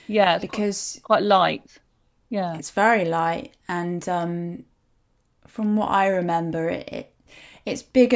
yeah, because quite, quite light. Yeah. It's very light and um, from what I remember it, it it's big